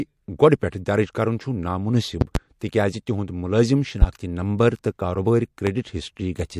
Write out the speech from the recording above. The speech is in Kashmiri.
گۄڈٕ پٮ۪ٹھ دَرٕج کرُن چھُ نامناسب تِکیازِ تُہنٛد مُلٲزِم شِناختی نمبر تہٕ کارٕبٲرۍ کریڈٹ ہسٹری گژھِ